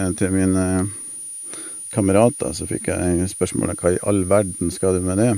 verden skal du med det?